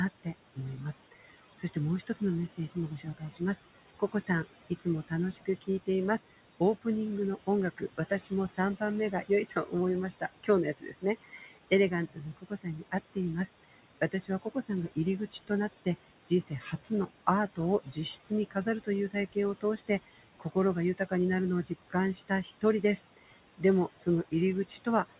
なって思います。そしてもう一つのメッセージもご紹介します。ココさん、いつも楽しく聴いています。オープニングの音楽、私も3番目が良いと思いました。今日のやつですね。エレガントなココさんに会っています。私はココさんが入り口となって人生初のアートを実質に飾るという体験を通して心が豊かになるのを実感した一人です。でもその入り口とはココ